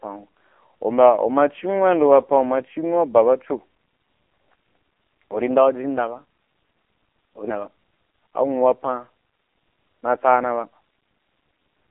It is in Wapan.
yun. U mbya u ma ci’u a nwu a in do wapan uma ci’u anwu’a ba bacho, u ri ndan’u jindo ba, nda ba, a nwu wapan na tsa naba,